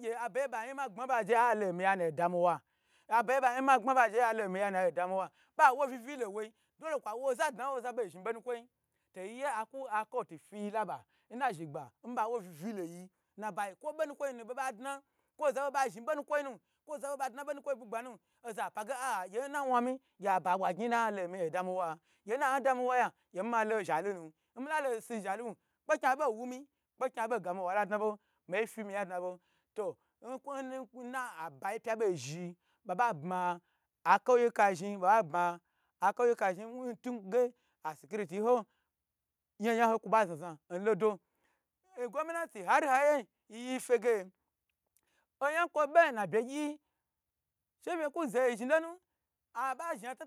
abayi nma gbmabo je alaomyanu alo adamiwa ba wu vilo wo dole kwa wo zadna nwobo zhni bonu kwoyi to yiye aka a cot fiyi laba n na zhni gba nba wu viviyiloyi nnabayi kwobonukwoyinu badno zawo ba zhni bonukwoi nu kwo zabadna bmukwo bugba nu oza page ah gye nawan mi gye abagyi nalo mi adamiwa gye na amiwa ya gye malo shalunu nmilalosi shalu kpekni abo wumi kpekni abo gami wala dnabo mo fi miyan dna bo to nku n abayi pya bo zhi ba ba bma akowuka zhni bababma ntunge asecurity yiho baba zaza nlodo gomnat ar ha ya yiyifege oya kwo be yi na be gyi she fe ku zoyi zhni lonu aba zha